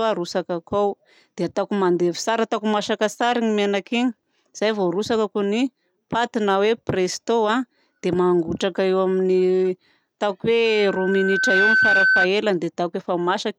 arotsakako ao. Dia ataoko mandevy tsara ataoko masaka tsara iny menaka iny zay vao harotsakako ny paty na hoe presto. Dia mangotraka eo amin'ny ataoko hoe roa minitra eo ny fara fahaelany dia ataoko efa masaka